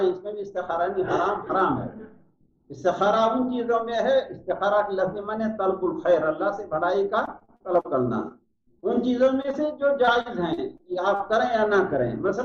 اس میں بھی استخارا نہیں حرام حرام ہے استخارا ان چیزوں میں ہے استخارا کی نے طلب الخیر اللہ سے بڑائی کا طلب کرنا ان چیزوں میں سے جو جائز ہیں کہ آپ کریں یا نہ کریں مثلا